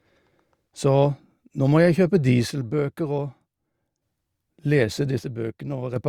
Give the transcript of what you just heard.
Så nå må jeg kjøpe dieselbøker og lese disse bøkene og